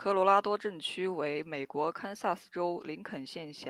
科罗拉多镇区为美国堪萨斯州林肯县辖